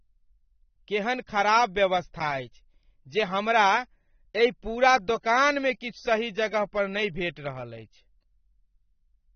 केहन खराब व्यवस्था अछि जे हमरा एहि पूरा दोकानमे किछु सही जगहपर नहि भेट रहल अछि।